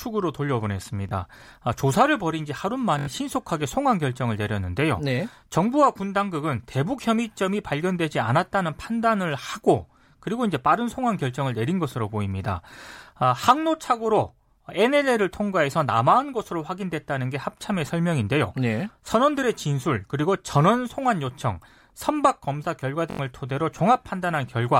북측으로 돌려보냈습니다. 아, 조사를 벌인 지 하루 만에 신속하게 송환 결정을 내렸는데요. 네. 정부와 군 당국은 대북 혐의점이 발견되지 않았다는 판단을 하고 그리고 이제 빠른 송환 결정을 내린 것으로 보입니다. 아, 항로착오로 NLL을 통과해서 남아한 것으로 확인됐다는 게 합참의 설명인데요. 네. 선원들의 진술 그리고 전원 송환 요청 선박 검사 결과 등을 토대로 종합 판단한 결과